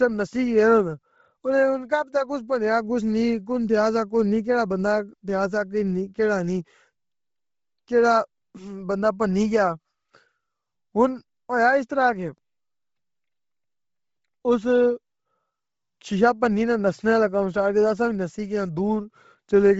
ٹیم نسی گیاں نہ, اناں ہن کہ پتہ کس پنیا کس نی, کون تھیا سہ کون نی کیڑا بندہ تھییا سہ کیڑا نی کیڑا بندہ پنی گیا۔ ہن ہویا اِس طرح کہ اُس شیشہ پنی تہ نسنے آلا کام سٹارٹ کیتا اساں وی نسی گیاں دورچلے